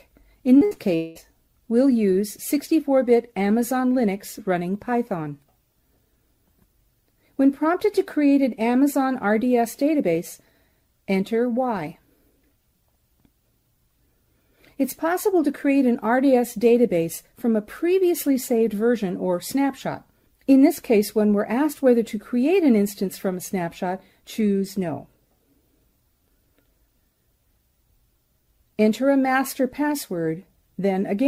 In this case, we'll use 64-bit Amazon Linux running Python. When prompted to create an Amazon RDS database, enter Y. It's possible to create an RDS database from a previously saved version or snapshot. In this case, when we're asked whether to create an instance from a snapshot, choose No. Enter a master password then